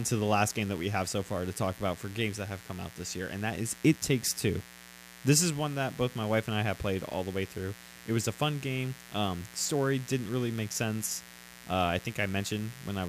to the last game that we have so far to talk about for games that have come out this year, and that is It Takes Two. This is one that both my wife and I have played all the way through. It was a fun game. Um, story didn't really make sense. Uh, I think I mentioned when I